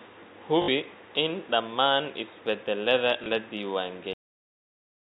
Hubi in dhammaan isbeddellada la diiwaangeliyay.